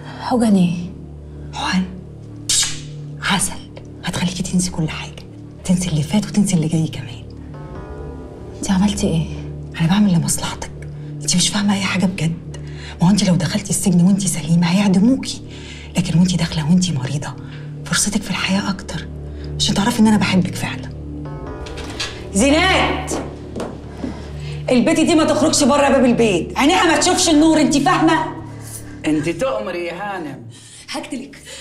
حقن إيه؟ حقن عسل هتخليكي تنسي كل حاجة تنسي اللي فات وتنسي اللي جاي كمان انتي عملتي ايه؟ انا بعمل لمصلحتك انتي مش فاهمه اي حاجه بجد ما هو انتي لو دخلتي السجن وانتي سليمه هيعدموكي لكن وانتي داخله وانتي مريضه فرصتك في الحياه اكتر عشان تعرفي ان انا بحبك فعلا زينات البيت دي ما تخرجش بره باب البيت عينيها ما تشوفش النور انتي فاهمه انتي تؤمري يا هانم هقتلك